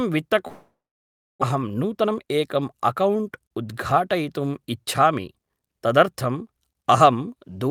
वित्तकोशे अहं नूतनम् एकम् अकौण्ट् उद्घाटयितुम् इच्छामि तदर्थम् अहम्